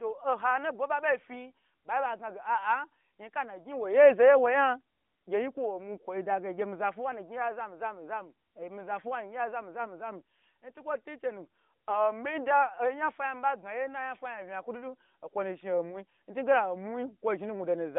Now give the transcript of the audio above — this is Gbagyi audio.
to oha nebo nba bei fi bala ga ge a a ha yin ka nu gni woi ye zeye woin ye gye ye ku wo omu kwo da ge gyemi za fuwa nu gni ya kwon ge zam zam zam, omi za fuwa nu gni ya kwon ge zam zam zam, ntukwo tu nchenu omiyi da ya mi ba gna ye na yan fa yan vna ya ku dudu n kwo nu zhni omu ntu gena omu kwo zhni nugnu do nu